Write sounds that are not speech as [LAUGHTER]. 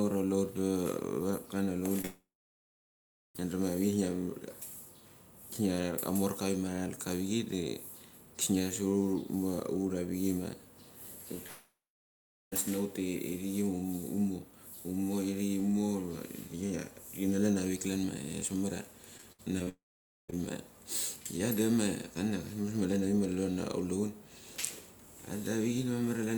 ura kule ut pe a va klan ia kuleut da ngiadrem ia avik chei da hut ia kamorka ma ta ralk ka avichai da kisnia sa huma hut alichei ma hutaivik kinas na hut tai inik liutmoirik hutmo ma hut tikia avik klan ma abas marma ia inamet ia ia de ma klania ve ma mali klania kulehun. [NOISE] A da avik cher da mamar klan